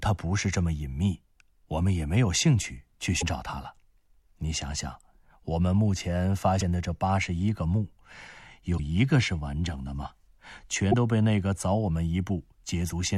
他不是这么隐秘，我们也没有兴趣去寻找他了。你想想，我们目前发现的这八十一个墓，有一个是完整的吗？全都被那个早我们一步捷足先